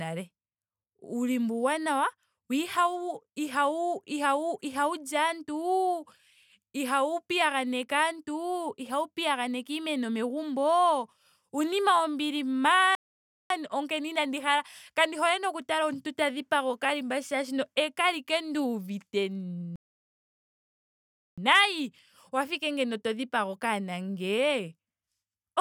nale. Uulimba uuwanawa. wo ihawu ihawu ihawu li aantu. ihau piyaganeke aantu. ihau piyaganeke iimeno megumbo. uunima wombili maan. Onkene inandi hala. kandi hole nokutala omuntu ta dhipaga okalimba molwaashoka ohandi kala ashike nduuvite nayi. Owa fa ashike to dhipaga okanona ngee.